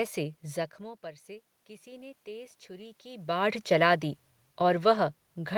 जैसे ज़ख्मो पर से, किसी ने तेज़ छुरी की बाढ चला दी, और वह घड